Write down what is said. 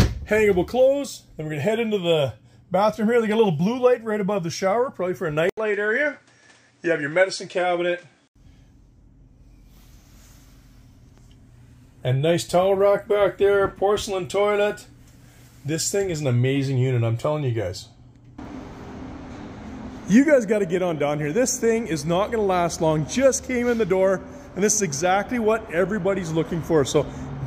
hangable clothes. Then we're going to head into the bathroom here. They got a little blue light right above the shower, probably for a night light area. You have your medicine cabinet. And nice towel rack back there, porcelain toilet. This thing is an amazing unit, I'm telling you guys. You guys got to get on down here. This thing is not going to last long. Just came in the door, and this is exactly what everybody's looking for. So